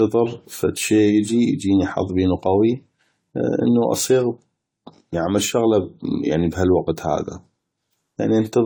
انتظر فدشي يجي يجيني حظ بينو قوي يعني اصيغ يعني اعمل شغله بهالوقت هذا يعني انتظر